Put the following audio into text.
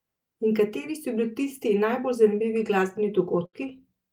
In kateri so bili tisti najbolj zanimivi glasbeni dogodki?